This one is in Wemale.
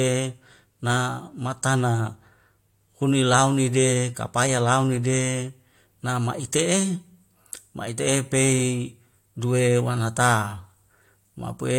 na matana hune lau nede kapaya lau nede na ma ite'e ma ite'e pei duwe wanata ma pu